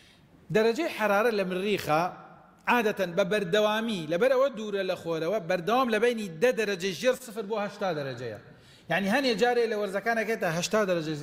دەرەجەی حرارە لە مریخە عادەتەن بە بەردەوامی لەبەرەوە دوورە لە خۆرەوە بەردەوام لە بینی دە دەرەجە ژێر سفر بۆ هشتا دەرەجەیە یعنی هەنێ جارێ لە وەرزەکانەکەێتە هشتا دەرەجە